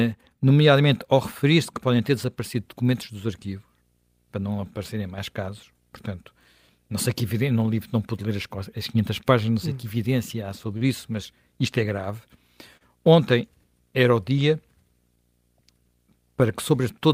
nomeadamente ao referir-se que podem ter desaparecido documentos dos arquivos, para não aparecerem mais casos, portanto, não sei que evidência, não, li, não pude ler as, as 500 páginas, não sei hum. que evidência há sobre isso, mas isto é grave. Ontem era o dia para que sobre todos estes